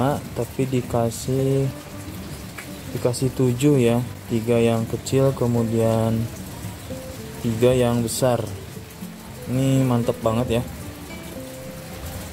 5 tapi dikasih dikasih 7 ya tiga yang kecil kemudian tiga yang besar ini mantep banget ya